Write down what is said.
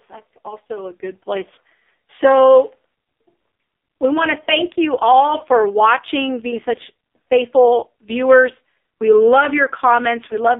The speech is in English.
That's also a good place. So we want to thank you all for watching, being such faithful viewers. We love your comments. love